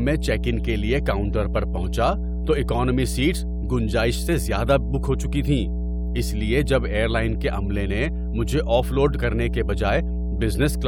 میں check in کے لیے کاؤنٹر پر پہنچا تو اکانومی سیٹس گنجائش سے زیادہ بک ہو چکی تھیں، اس لیے جب ایئرلائن کے عملے نے مجھے آف لوڈ کرنے کے بجائے بزنس